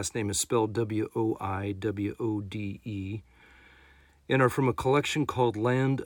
last name is spelled W O I W O D E, and are from a collection called Land